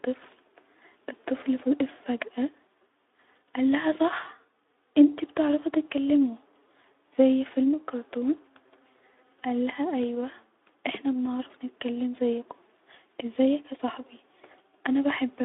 الطفل- الطفل وقف فجأه- قالها صح انتو بتعرفو تتكلمو زي فلم الكرتون-قالها ايوا احنا بنعرف نتكلم زيكو-ازيك يا صحبي انا بحبك